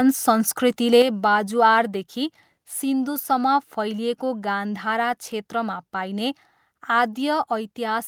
संस्कृतिले बाजुआरदेखि सिन्धुसम्म फैलिएको गान्धारा क्षेत्रमा पाइने आद्यऐतिहासिक